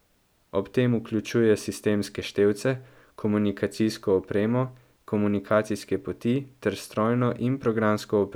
Ob tem vključuje sistemske števce, komunikacijsko opremo, komunikacijske poti ter strojno in programsko